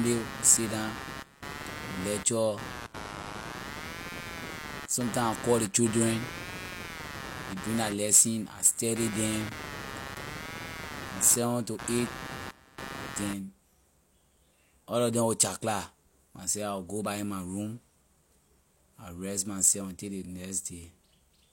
we sit down we lecture some time I call ley children ley bring la lesson I study them from seven to eight then all loe them will chakla myself I will go back in my room I rest myself until ley next day.